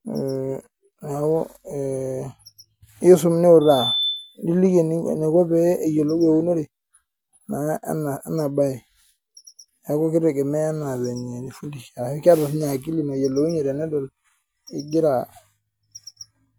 neeku esum niwutaa nilikii enaiko pee eyiolou ewunore naa ena mbae neeku ekitegemea enaa fenye nikifundishaki amu keeta oshi ninye akili nayiolounye tenedol egirai